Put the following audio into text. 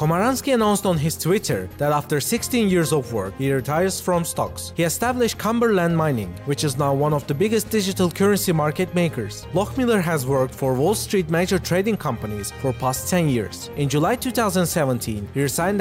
Komaransky announced on his Twitter that after 16 years of work, he retires from stocks. He established Cumberland Mining, which is now one of the biggest digital currency market makers. Lochmiller has worked for Wall Street major trading companies for past 10 years. In July 2017, he resigned